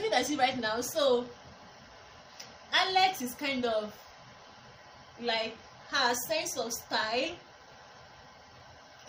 looking at it right now. So, Alex is kind of like her sense of style